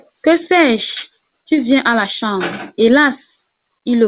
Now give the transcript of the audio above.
Que sais-je ! Tu viens à la Chambre ? Hélas ! Il le